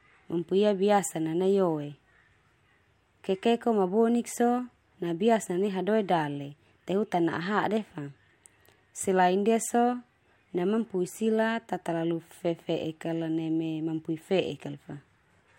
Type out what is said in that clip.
Mampui ia biasa na nai oe. Kekeko ma bonik so, na biasa na nai hadoe dale, te hu ta na'a hade fa. Selain ndia so, na mampui sila ta talalu fe -fe'ek kal neme mampui fe'ek kal fa.